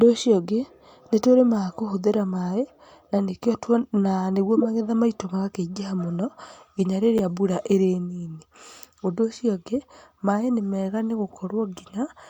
ũcio ũngĩ, nĩtũrĩmaga kũhũthĩra maĩ, na nĩkĩo tuona, na nĩguo magetha maitũ magakĩingĩha mũno nginya rĩrĩa mbura ĩrĩ nini. Ũndũ ũcio ũngĩ, maĩ nĩmega nĩgũkorwo nginya